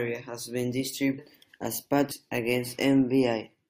area has been distributed as patches against nvi.